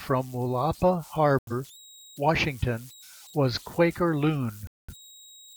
from Willapa Harbor, Washington was "Quaker loon".